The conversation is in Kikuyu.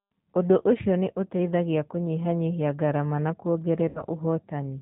Ũndũ ũcio nĩ ũteithagia kũnyihanyihia ngarama na kwongerera ũhotani.